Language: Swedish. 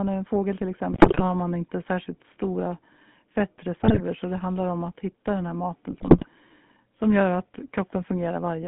man är en fågel till exempel så har man inte särskilt stora fettreserver så det handlar om att hitta den här maten som som gör att kroppen fungerar varje